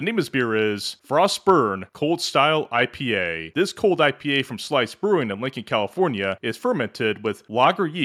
name of this beer is Frostburn Cold Style IPA. This cold IPA from Slice Brewing in Lincoln, California is fermented with lager